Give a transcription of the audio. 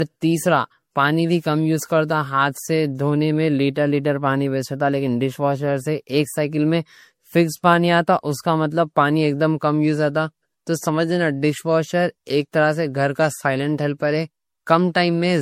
تیسرا، پانی بھی کم یوز کرتا۔ ہاتھ سے دھونے میں لیٹر لیٹر پانی ویسٹ رہتا لیکن ڈِش واشر سے ایک سائیکل میں فکس پانی آتا۔ اس کا مطلب پانی اکدم کم یوز آتا۔ تو سمجھ جائے نا، ڈِش واشر ایک طرح سے گھر کا سائلنٹ ہیلپر ہے۔ کم ٹائم میں